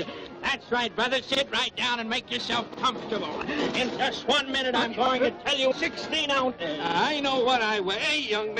That's right, brother. Sit right down and make yourself comfortable. In just one minute, I'm going to tell you 16 ounces. I know what I weigh, young